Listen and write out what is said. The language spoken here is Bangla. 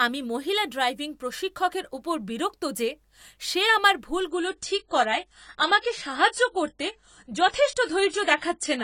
আমি মহিলা ড্রাইভিং প্রশিক্ষকের উপর বিরক্ত যে সে আমার ভুলগুলো ঠিক করায় আমাকে সাহায্য করতে যথেষ্ট ধৈর্য দেখাচ্ছে না।